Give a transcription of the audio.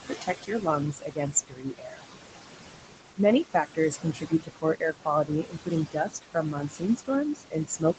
protect your lungs against dirty air. Many factors contribute to poor air quality, including dust from monsoon storms and smoke from